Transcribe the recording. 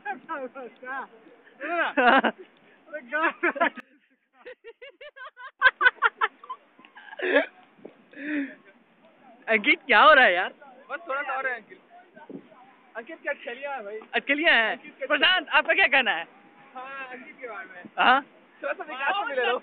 अंकित क्या हो रहा है यार बस थोड़ा सा हो रहा है अंकित अंकित क्या अटकलिया है भाई अटकलिया है प्रशांत आपका क्या कहना है हाँ अंकित के बारे में हाँ थोड़ा सा विकास को मिले